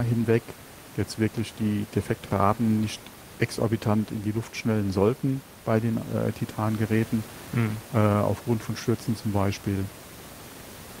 hinweg jetzt wirklich die Defektraten nicht exorbitant in die Luft schnellen sollten bei den äh, Titangeräten, mhm. äh, aufgrund von Stürzen zum Beispiel,